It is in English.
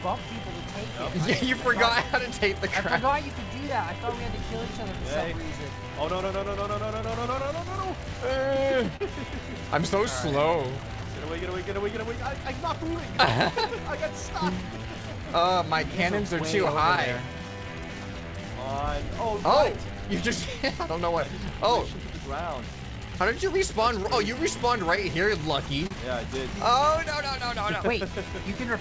bump people to tape yep. it. Yeah, you forgot, how to tape the crap. I forgot you could do that. I thought we had to kill each other for hey. some reason. Oh, no, no, no, no, no, no, no, no, no, no, no, no, no, no. I'm so All slow. Get away, get away, get away, get away. I, I'm not moving. I got stuck. Uh, my cannons are, too high. There. On. Oh, oh you just. I don't know what. Oh. To the ground. How did you respawn? Oh, you respawned right here, Lucky. Yeah, I did. Oh, no, no, no, no, no. Wait, you can